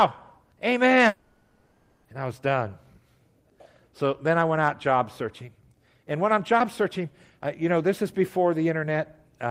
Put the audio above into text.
Amen. And I was done. So then I went out job searching. And when I'm job searching, uh, you know, this is before the internet,